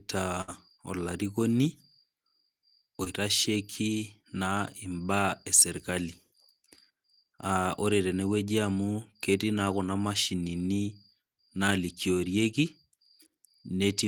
olarikoni, oitasheiki naa imbaa e serkali, aa ore tenewueji amu ketii naa kuna mashinini naalikiorieki, netiu